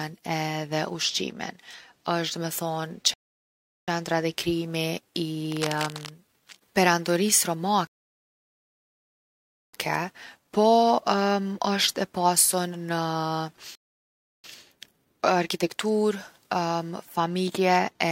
edhe ushqimin. Osht domethon qendra edhe krijimi i perandorisë Romake po osht e pasun në arkitekturë, familje